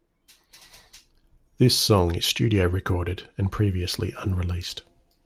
This song is studio-recorded and previously unreleased.